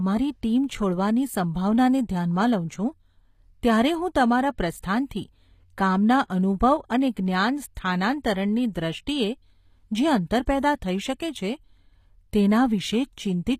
તમારી ટીમ છોડવાની સંભાવનાને ધ્યાનમાં લઉં છું, ત્યારે હું તમારા પ્રસ્થાનથી કામના અનુભવ અને જ્ઞાન સ્થાનાંતરણની દ્રષ્ટિએ જે અંતર પેદા થઈ શકે છે તેના વિશે ચિંતિત